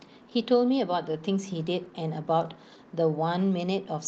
he told me about the things he did and about The One minute of